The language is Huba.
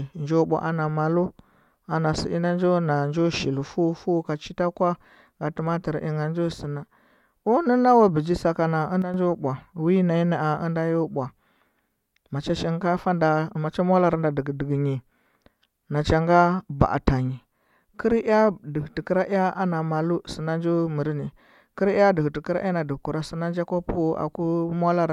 njo bwa ana malu ana sɚ hida njo na ajo shili fɚu ka chita kwa ka tamatɚr inga o nɚ nau wa bɚgi sakana ɚna nja bwa naa ɚnda yo bwa mo cha shinkafa da ma cha molare da ɗegi ɗɚgi nyi na cha nga ba. a tanyi kɚr ea dɚhɚti kɚra ea ana malu sɚ na njo mɚr nɚ kɚr ea ɗɚhɚti kɚra ea na dɚhɚ kura ea na dɚhɚ kura sɚ na nja kwa peu aku molare